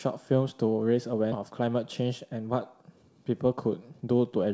short films to raise awareness of climate change and what people could do to